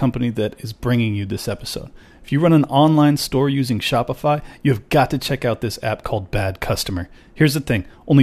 company that is bringing you this episode. If you run an online store using Shopify, you have got to check out this app called Bad Customer. Here's the thing only